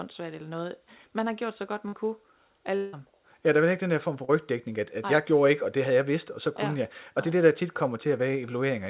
åndssvagt eller noget. Man har gjort så godt, man kunne. Alle sammen. Ja, der var ikke den der form for rygdækning, at, at jeg gjorde ikke, og det havde jeg vidst, og så kunne ja. jeg. Og det er det, der tit kommer til at være evalueringer,